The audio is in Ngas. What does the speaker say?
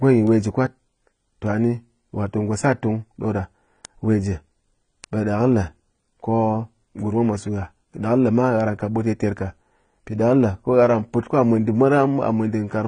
gonyi we ji kwat, toh a ni wato ngo sar túng ɗoɗa we jé ɓe ɗa kɨ le ko gurm mwa mwa su ghá ɗa kɨ le ma gha kɨ ran kat ɓut terter ka, mpi ɗa kɨ le ko gha ran put ko gha mwen dɨ mol gha mwa a mwen dɨ nkarng